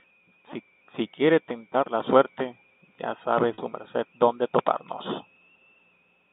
si quiere tentar la suerte, ya sabe su merced dónde toparnos.